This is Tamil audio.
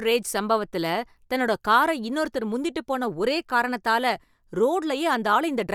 ரேஜ் சம்பவத்துல, தன்னோட காரை இன்னொருத்தர் முந்திட்டு போன ஒரே காரணத்தால, ரோடுலயே அந்த ஆள இந்த